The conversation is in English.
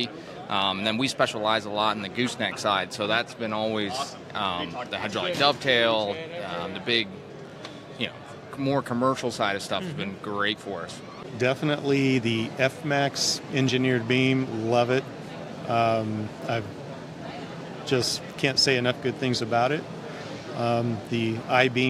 Um, and then we specialize a lot in the gooseneck side, so that's been always um, the hydraulic dovetail, um, the big, you know, more commercial side of stuff has been mm-hmm. great for us. Definitely the F Max engineered beam, love it. Um, I just can't say enough good things about it. Um, the I-beam